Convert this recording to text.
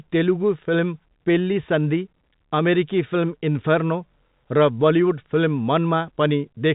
Telugu film Pelli Sandadi, अमेरिकी film Inferno र Bollywood film मनमा पनि